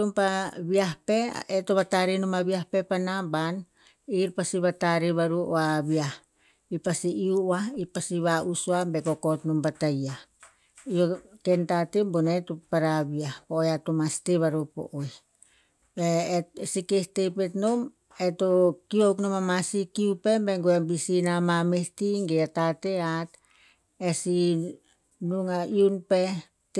pa viah pe, eh to vatare nom a viah pe naban ir pasi vatare varu oa a riah. Ir pasi iuh oa, ir pasi va'us oa be kokot non pa taia. I o ken tateh boneh topara viah, po o ea to mas teh varu po en. Peh eh seke teh pet non, eh to kill ama si kiu pe beh goe ta bisi na mamoi ti ge a tateh hat. Eh si nung a iun pe,